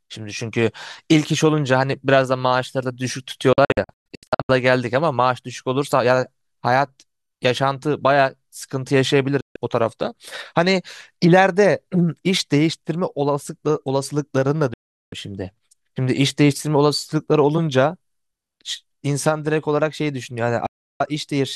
Şimdi çünkü ilk iş olunca hani biraz da maaşları da düşük tutuyorlar ya. İstanbul'a geldik ama maaş düşük olursa ya hayat yaşantı bayağı sıkıntı yaşayabilirim o tarafta. Hani ileride iş değiştirme olasılıkla, olasılıklarını da şimdi. Şimdi iş değiştirme olasılıkları olunca ş- insan direkt olarak şey düşünüyor. Yani iş